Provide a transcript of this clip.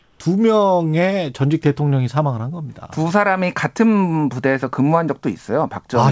두 명의 전직 대통령이 사망을 한 겁니다. 두 사람이 같은 부대에서 근무한 적도 있어요. 박정희. 아,